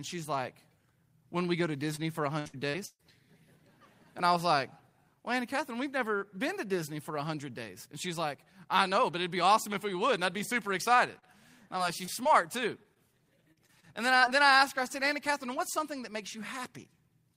she's like, when we go to Disney for 100 days. And I was like, well, Anna Catherine, we've never been to Disney for 100 days. And she's like, I know, but it'd be awesome if we would, and I'd be super excited. And I'm like, she's smart too. And then I, then I asked her, I said, Anna Catherine, what's something that makes you happy?